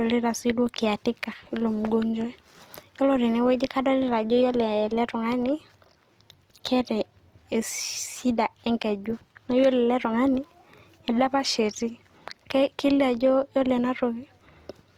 nadokita sii suo [cs[caretaker le ilo migonjuai, ore teneweji kadolitaa ajo iyolo ale tung'ani keeta eshida enkeju naaku iyolo ale tung'ani ordapash etii naa keiliyoo ajo ore enatoki